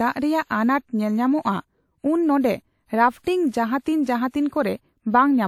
ᱫᱟᱜ ᱨᱮᱭᱟᱜ ᱟᱱᱟᱴ ᱧᱮᱞᱧᱟᱢᱚᱜᱼᱟ ᱩᱱ ᱱᱚᱰᱮ ᱨᱟᱯᱷᱴᱤᱝ ᱡᱟᱦᱟᱛᱤᱱ ᱡᱟᱦᱟᱛᱤᱱ ᱠᱚᱨᱮ ᱵᱟᱝ